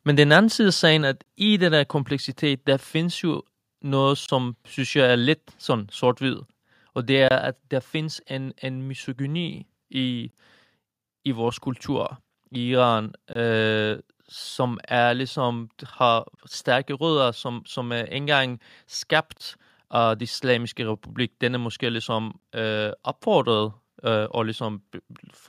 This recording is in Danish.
Men den anden side af sagen, at i den der kompleksitet, der findes jo noget, som synes jeg er lidt sådan sort-hvid. Og det er, at der findes en, en misogyni i, i vores kultur i Iran, øh, som er ligesom har stærke rødder, som, som er engang skabt af uh, de islamiske republik. Den er måske ligesom øh, opfordret øh, og ligesom